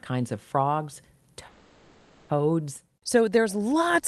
kinds of frogs, toads. So there's lots